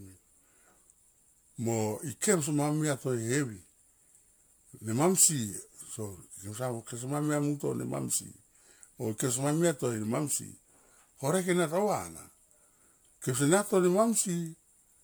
min. Mo ikem soma mia to ehevi ne mamsie sol kem sama mia mungto ne mamsie o kem sama mia to ne mamsie horek ena ta va na kem sene a to nemamsie,